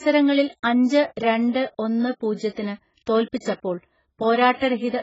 മൽസരങ്ങളിൽ അഞ്ച് രണ്ട് ഒന്ന് പൂജ്യത്തിന് തോൽപ്പിച്ചപ്പോൾ പോരാട്ട രഹിത